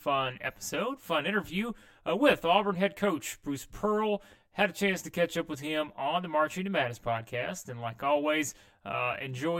fun episode, fun interview uh, with Auburn head coach Bruce Pearl. Had a chance to catch up with him on the Marching to Madness podcast, and like always, uh, enjoy